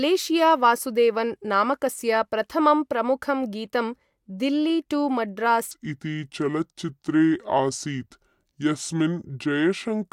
Malaysia Vasudevan नामकस्य प्रथमं प्रमुखं गीतं दिल्ली टू मड्रास् इति चलच्चित्रे आसीत्, यस्मिन् जयशङ्करः